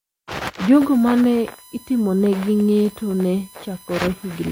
Jogo ma ne itimonegi ng`eto ne chakore higni